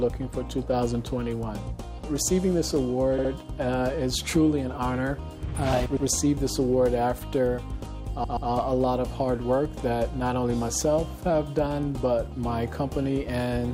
looking for 2021. Receiving this award uh, is truly an honor. I received this award after uh, a lot of hard work that not only myself have done, but my company. And